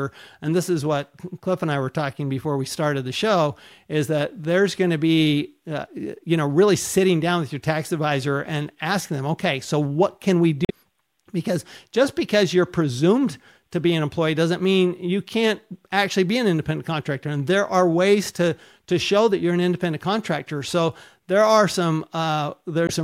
And this is what Cliff and I were talking before we started the show is that there's going to be, uh, you know, really sitting down with your tax advisor and asking them, okay, so what can we do Because just because you're presumed to be an employee doesn't mean you can't actually be an independent contractor. And there are ways to to show that you're an independent contractor. So there are some uh, there,